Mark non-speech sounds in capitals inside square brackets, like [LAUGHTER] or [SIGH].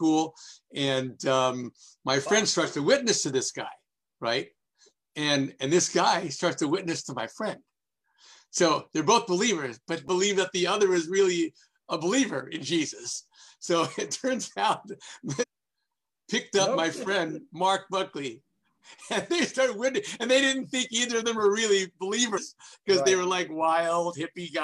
cool. And um, my friend starts to witness to this guy, right? and and this guy starts to witness to my friend. So they're both believers, but believe that the other is really a believer in Jesus. So [LAUGHS] it turns out Mrs. picked up okay. my friend Mark Buckley. [LAUGHS] And they started winning, and they didn't think either of them were really believers because right. they were like wild hippie